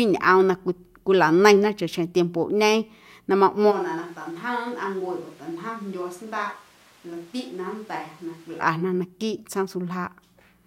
ñꞌoom na cwilaneiⁿna chaꞌxjeⁿ tiempoꞌñeeⁿ na maꞌmo̱ⁿnaꞌ na tantjom nnꞌaⁿncue oo tantjom ndyuaa sndaaꞌ laꞌtiꞌ na nnda̱ na cwilꞌana naquiiꞌ tsjoom suljaaꞌ.